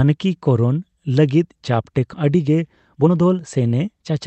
ᱢᱟᱱᱠᱤᱠᱚᱨᱚᱱ ᱞᱟᱹᱜᱤᱫ ᱪᱟᱯ ᱴᱮᱠᱟᱣ ᱟᱹᱰᱤ ᱜᱮ ᱵᱚᱱᱚᱫᱚᱞ ᱥᱮᱱ ᱮ